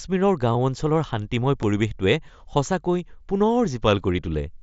কাশ্মীৰৰ গাঁও অঞ্চলৰ শান্তিময় পৰিৱেশেটোৱে সঁচাকৈ পুনৰ জীপাল কৰি তোলে।